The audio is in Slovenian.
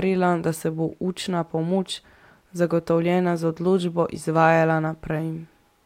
da se bo učna pomoč, zagotovljena z odločbo, izvajala naprej.